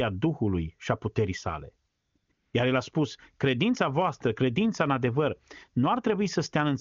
a Duhului și a puterii sale – iar el a spus, credința voastră, credința în adevăr, nu ar trebui să stea în